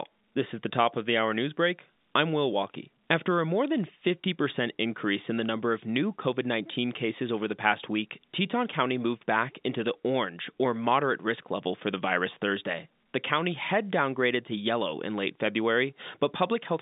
This is the top of the hour news break. I'm Will Walkey. After a more than 50% increase in the number of new COVID 19 cases over the past week, Teton County moved back into the orange or moderate risk level for the virus Thursday. The county had downgraded to yellow in late February, but Public Health